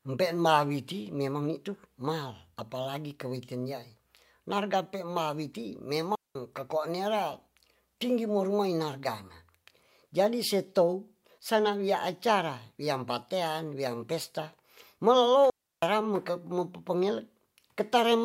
mpembawi ti memang nitu mal apalagi kewiten yai narga pe mbawi ti memang ke koa nera tinggi mo rumai naga na jadi se tou sa na wia acara wiam patean wiang pesta ma lelo sarang me pepengelek ketare